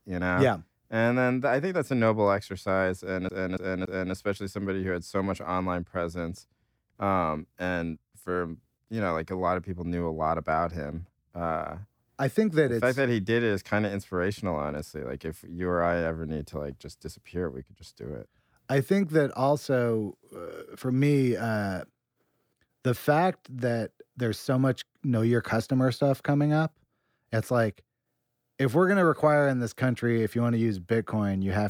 you know? Yeah. And then th- I think that's a noble exercise, and especially somebody who had so much online presence. Um, and for, you know, like a lot of people knew a lot about him. Uh, I think that the fact that he did it is kind of inspirational, honestly. Like if you or I ever need to like just disappear, we could just do it. I think that also uh, for me, uh, the fact that there's so much know your customer stuff coming up, it's like if we're going to require in this country, if you want to use Bitcoin, you have